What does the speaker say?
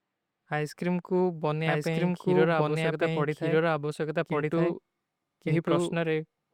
ଆଇସ୍କ୍ରୀମ କୂ ବନି ଆପେଂ ଖୀରୋମେଂ ଅଭଵାସ୍ଥେ କୋ ଳ଼ୁକ୍ତା ପାଡି ହୈ। କି